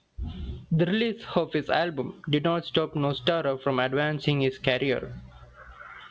The release of his album did not stop Noztra from advancing his career.